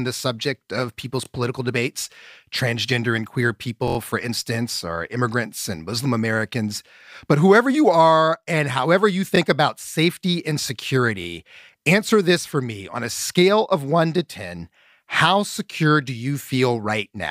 the subject of people's political debates. Transgender and queer people, for instance, or immigrants and Muslim Americans. But whoever you are and however you think about safety and security, answer this for me on a scale of one to 10. How secure do you feel right now?